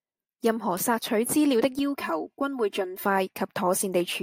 任何索取資料的要求均會盡快及妥善地處